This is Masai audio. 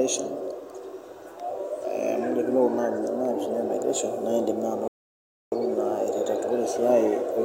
emigration amu